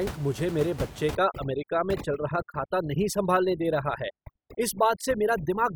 bank मुझे मेरे बच्चे का अमेरिका में चल रहा खाता नहीं संभालने दे रहा है इस बात से मेरा दिमाग